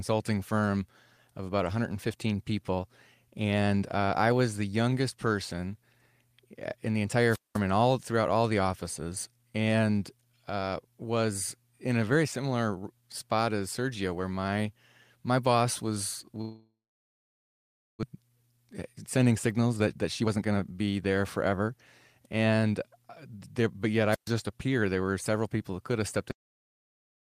consulting firm of about 115 people, and uh, I was the youngest person uh, in the entire and all throughout all the offices, and uh, was in a very similar spot as Sergio, where my my boss was was sending signals that that she wasn't going to be there forever, and there, but yet I just a peer. There were several people who could have stepped